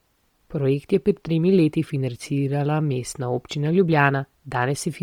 Projekt je pred tremi leti financirala Mestna občina Ljubljana, danes se